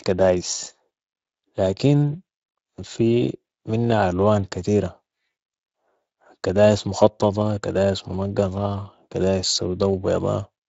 الكدايس لكن في منها الوان كتيرة كدايس مخططة كدايس منقطة كدايس سودة و بيضة